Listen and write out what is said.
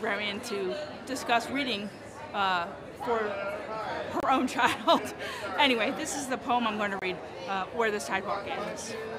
librarian to discuss reading uh, for her own child. anyway, this is the poem I'm going to read, uh, Where the Sidewalk Ends.